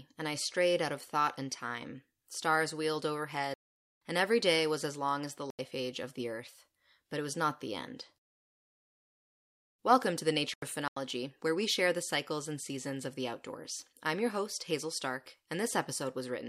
and I strayed out of thought and time. Stars wheeled overhead, and every day was as long as the life age of the earth. But it was not the end. Welcome to the Nature Phenology, where we share the cycles and seasons of the outdoors. I'm your host, Hazel Stark, and this episode was written